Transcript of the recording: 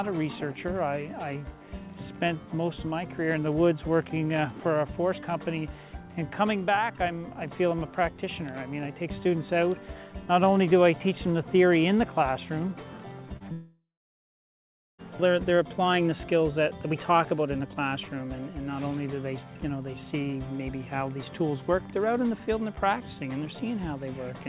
a researcher. I, I spent most of my career in the woods working uh, for a forest company and coming back, I'm, I feel I'm a practitioner. I mean, I take students out. Not only do I teach them the theory in the classroom, They're, they're applying the skills that, that we talk about in the classroom and, and, not only do they, you know, they see maybe how these tools work, they're out in the field and they're practicing and they're seeing how they work